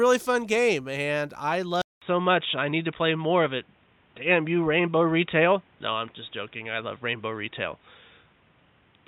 really fun game, and I love it so much. I need to play more of it. Damn you, Rainbow Retail! No, I'm just joking. I love Rainbow Retail.